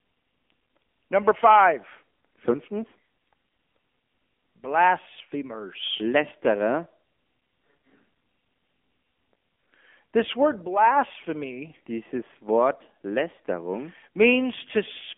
Number five. Fünftens. Blasphemers. Lästerer. This word blasphemy dieses Wort Lästerung means to